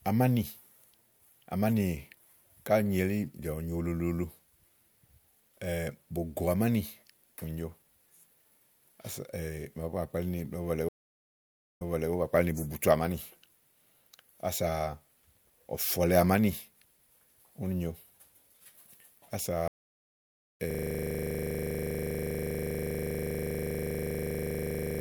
amánì, amánì ká àá nyi elí bìà bù nyo ulu luulu bògòàmánì màa ówó ba kpalí ni bubutu àmánì ása ɔ̀fɔ̀ lèe àmánì, úni nyo ása